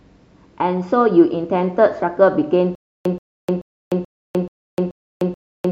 and so you intent struggle begin